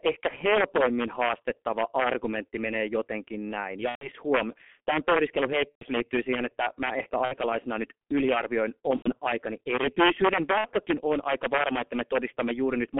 ehkä helpoimmin haastettava argumentti menee jotenkin näin. Ja siis huom, tämän pohdiskelun heikkous liittyy siihen, että mä ehkä aikalaisena nyt yliarvioin oman aikani erityisyyden, vaikkakin on aika varma, että me todistamme juuri nyt